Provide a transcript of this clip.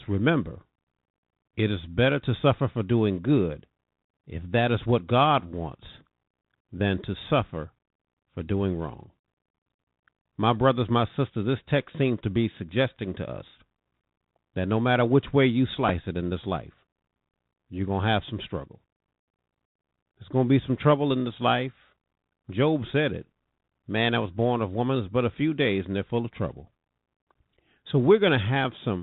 Remember, it is better to suffer for doing good, if that is what God wants, than to suffer for doing wrong. My brothers, my sisters, this text seems to be suggesting to us that no matter which way you slice it in this life, you're going to have some struggle. There's going to be some trouble in this life. Job said it Man that was born of woman is but a few days, and they're full of trouble. So we're going to have some